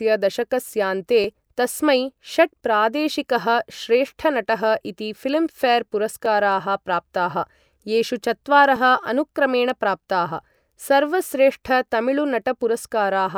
दशकस्यान्ते, तस्मै षट् प्रादेशिकः श्रेष्ठनटः इति फिल्म् फेर् पुरस्काराः प्राप्ताः, येषु चत्वारः अनुक्रमेण प्राप्ताः सर्वश्रेष्ठतमिळुनटपुरस्काराः